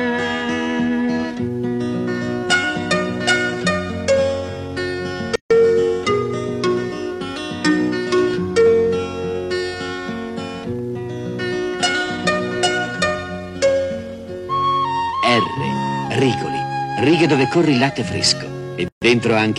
R, rigoli, righe dove corre il latte fresco e dentro anche